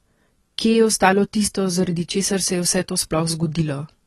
Kje je ostalo tisto, zaradi česar se je vse to sploh zgodilo?